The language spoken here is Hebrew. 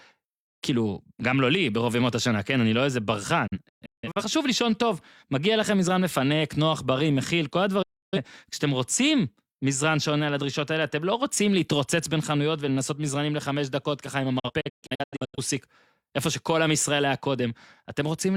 כאילו, גם לא לי ברוב ימות השנה, כן? אני לא איזה ברחן. אה, אבל חשוב לישון טוב. מגיע לכם מזרן מפנק, נוח, בריא, מכיל, כל הדברים כשאתם רוצים מזרן שעונה על הדרישות האלה, אתם לא רוצים להתרוצץ בין חנויות ולנסות מזרנים לחמש דקות ככה עם המרפק, עם היד, עם הטוסיק, איפה שכל עם ישראל היה קודם. אתם רוצים